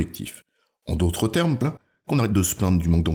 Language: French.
collectif. En d'autres termes, qu'on arrête de se plaindre du manque